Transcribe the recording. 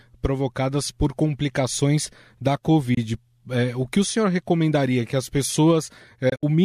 provocadas por complicações da Covid. É, o que o senhor recomendaria que as pessoas, é, o